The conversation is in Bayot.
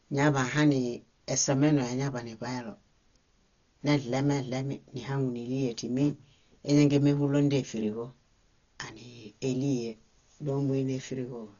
ñaḃahani esomenuem añaḃaniḃaelo, neɭemeɭemi nihaŋu nilihe timi élengemehulo nídefiriġo ániielie. Dómbuinefiriġowa.